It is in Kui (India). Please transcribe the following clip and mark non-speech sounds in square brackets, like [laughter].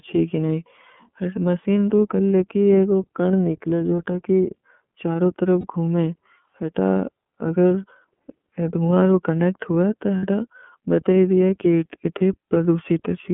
ଅଚ୍ଛୀ କୀ ନହୀଂ ହୈଟ ମସୀନ ରୂଖଲେ କୀ ଏଗୋ କଣ ନିକଲେ ଜୋଟା କୀ ଚାରୋ ତରବ ଘୂମେଂ ହୈଟା ଅଗର ଦୁମାର [hesitation] ଵୋ କନେକ୍ଟ ହୁଆ ଥା ହୈଟା ବତେଦୀ ହୈ କୀ ଇଠେ ପ୍ରଦୂସିତ ଅଚ୍ଛୀ